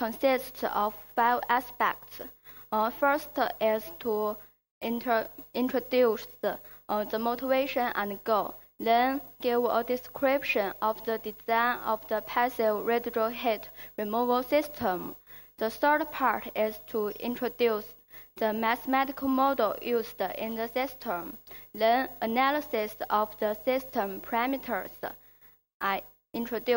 consists of five aspects. Uh, first is to introduce the, uh, the motivation and goal, then give a description of the design of the passive residual heat removal system the third part is to introduce the mathematical model used in the system, then analysis of the system parameters I introduced,